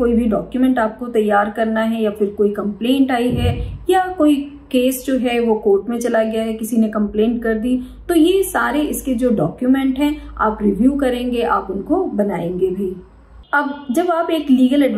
कोई भी डॉक्यूमेंट आपको तैयार करना है या फिर कोई कंप्लेंट आई है या कोई केस जो है वो कोर्ट में चला गया है किसी ने कंप्लेंट कर दी तो ये सारे इसके जो डॉक्यूमेंट हैं आप रिव्यू करेंगे आप उनको बनाएंगे भी अब जब आप एक लीगल